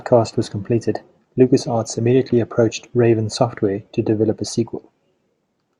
Outcast" was completed, LucasArts immediately approached Raven Software to develop a sequel.